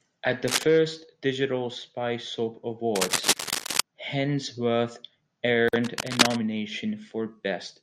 At the first Digital Spy Soap Awards, Hemsworth earned a nomination for Best